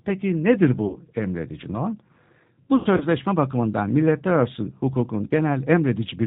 Peki nedir bu emredici norm? Bu sözleşme bakımından milletler arası hukukun genel emredici bir